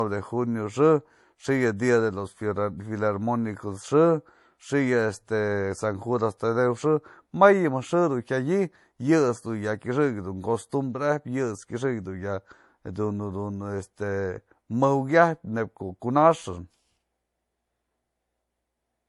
de junio xë, xi'i yë dia de los fila- filarmonicos xë, xi'i yë este san judas tadeo xë, mayë yë mëjk xë dun jyadyë yë ejt's dun ya'a këxëk dun costumbre a'ajpyë, yë ejt's këxëk ya'a dun dun, este majukyapë neyb ku kunaxën.